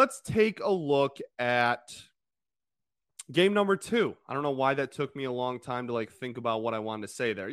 Let's take a look at game number two. I don't know why that took me a long time to like think about what I wanted to say there.